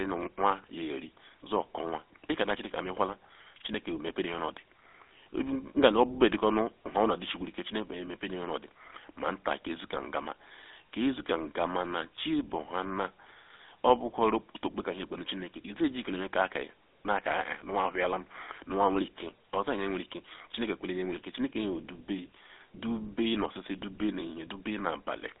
anwa nyeri zor oko anwa, ika ne chineke kam iwhorla chineke yemepeni onodi nkam obebediko noodi nsigarike chineke yebia emepoe ne ono eli manta ke isukam gama. Nke isukam qamana chibuhana obukoriri otu-okpokpe ken iyeji nu ekpenu chineke iyeji ikerima aka kai haka hehe nu anwa huhiala anwa werike oza nye werike chineke kolen nye werike chineke yedube dube nu oshishi dube nu ahehen dube nu abali.